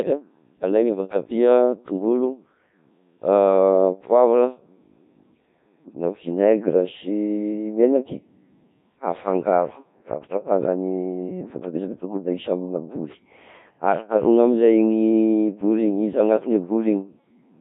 ah, alaigna voatabia ah, dongolo poivra, na vignaigra sy megnaky, afangaro, tapatapa izany voatabia sy ny dongoly da ahisy amy na boly, arokarogna amy izay igny boly izy agnaty boly igny